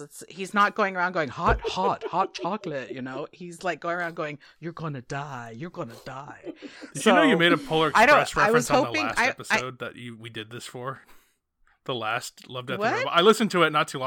It's he's not going around going hot, hot, hot chocolate. You know, he's like going around going, "You're gonna die. You're gonna die." Did so, you know you made a Polar Express reference hoping, on the last I, episode I, that you we did this for? The last Love Death what? and Robots. I listened to it not too